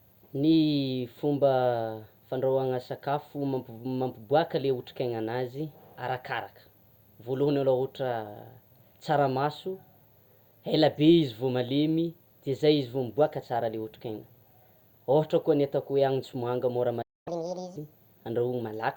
Ny fomba fandrahoana sakafo mampiboaka ilay otrikainanazy arakaraka, voalohany aloha ohatra tsaramaso, elabe izy vao malemy, de izay izy vao miboaka tsara ilay otrikainy, ohatra koa ny ataoko ohatra hoe anan-tsomanga môra malemy hely izy andrahoina malaky